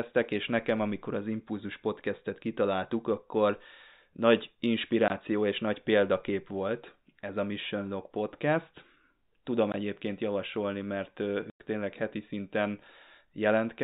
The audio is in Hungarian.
és nekem, amikor az Impulzus podcastet kitaláltuk, akkor nagy inspiráció és nagy példakép volt ez a Mission Log podcast, tudom egyébként javasolni, mert ők tényleg heti szinten jelentkeznek